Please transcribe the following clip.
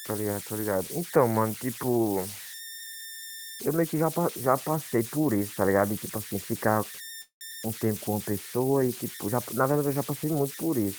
Tô ligado, tô ligado. Então, mano, tipo. Eu meio que já, pa- já passei por isso, tá ligado? E tipo assim, ficar um tempo com uma pessoa e tipo. Já, na verdade, eu já passei muito por isso.